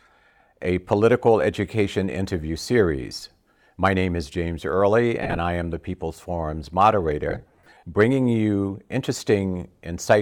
A political education interview series. My name is James Early, and I am the People's Forum's moderator, bringing you interesting, insightful